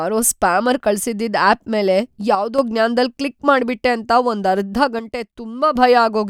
ಯಾರೋ ಸ್ಪ್ಯಾಮರ್‌ ಕಳ್ಸಿದ್ದಿದ್‌ ಆಪ್‌ ಮೇಲೆ ಯಾವ್ದೋ ಜ್ಞಾನ್ದಲ್ಲ್ ಕ್ಲಿಕ್‌ ಮಾಡ್ಬಿಟ್ಟೆ ಅಂತ ಒಂದರ್ಧ ಗಂಟೆ ತುಂಬಾ ಭಯ ಆಗೋಗಿತ್ತು.